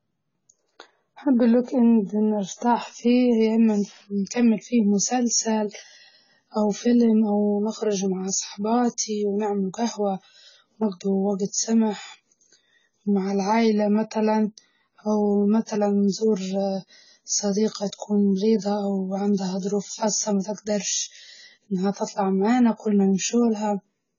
نحب نحتفل بعيد ميلادي بطريقة بسيطة، تجمع صغير مع اللي نحبهم، ومرات نحب نسافر، لو كان وقتها الجو سامح، لكن ديما نحب الهدوء بدل الحفلات الكبيرة.